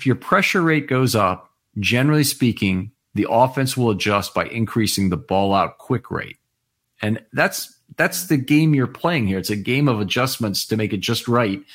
your pressure rate goes up, generally speaking, the offense will adjust by increasing the ball out quick rate. And that's that's the game you're playing here. It's a game of adjustments to make it just right